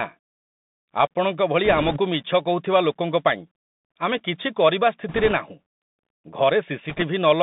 ଆପଣଙ୍କ ଭଳି ଆମକୁ ମିଛ କହୁଥିବା ଲୋକଙ୍କ ପାଇଁ ଆମେ କିଛି କରିବା ସ୍ଥିତିରେ ନାହୁଁ, ଘରେ ସିସିଟିଭି ନ